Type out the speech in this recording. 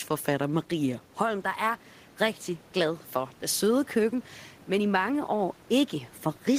Marie Holm, der er rigtig glad for det søde køkken, men i mange år ikke for